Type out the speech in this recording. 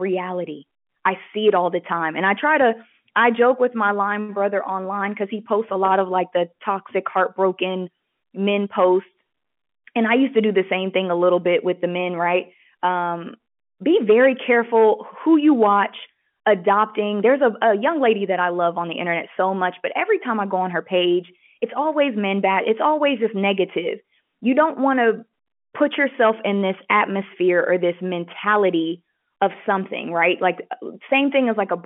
reality. I see it all the time. And I try to, I joke with my line brother online because he posts a lot of like the toxic, heartbroken men posts. And I used to do the same thing a little bit with the men, right? Um, be very careful who you watch adopting. There's a, a, young lady that I love on the internet so much, but every time I go on her page, it's always men bad. It's always just negative. You don't want to put yourself in this atmosphere or this mentality of something, right? Like uh, same thing as like a